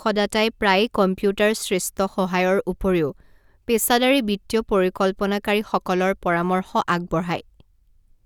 পৰামৰ্শদাতাই প্ৰায়ে কম্পিউটাৰ সৃষ্ট সহায়ৰ উপৰিও পেছাদাৰী বিত্তীয় পৰিকল্পনাকাৰীসকলৰ পৰামৰ্শ আগবঢ়ায়।